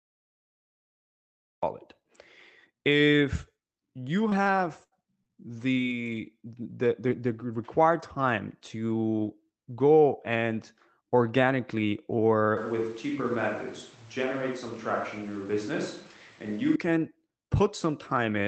wallet. If you have the the, the, the required time to go and organically or with cheaper methods generate some traction in your business and you can put some time